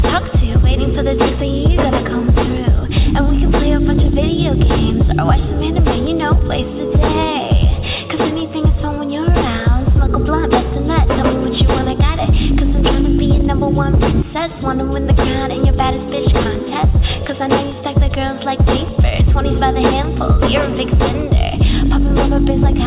talk to Waiting for t h きた。きた。x た。y た。きた。Watch some anime, you know, waste the day. Cause anything is fun when you're around. Smoke a blunt, best than nut. Tell me what you want, I got it. Cause I'm trying to be a number one princess. Wanna win the crown in your baddest bitch contest. Cause I know you stack the girls like paper. 20s by the handful, you're a big spender. Popping rubber bands like